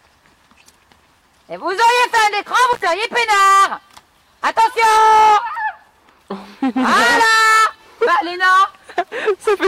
Et vous auriez fait un écran, vous seriez peinard Attention Voilà Bah, Léna Ça fait